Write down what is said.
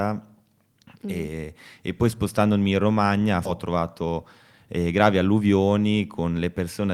mm. e, mm-hmm. e, poi spostandomi in Romagna a ho trovato eh, gravi alluvioni con le persone